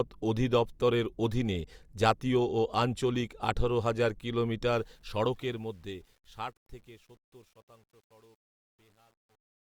অধি দফতরের অধীনে জাতীয় ও আঞ্চলিক আঠারো হাজার কিলোমিটার সড়কের মধ্যে ষাট থেকে সত্তর শতাংশ সড়ক বেহাল ও